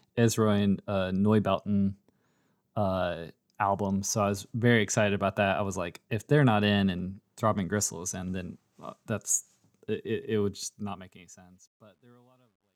Einstürzende uh, Neubauten uh, album, so I was very excited about that. I was like, if they're not in and Throbbing Gristle is in, then uh, that's it, it would just not make any sense. But there are a lot of like